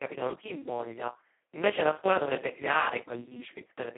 capito? Non ti invoglia. Invece la scuola dovrebbe creare quell'incipit per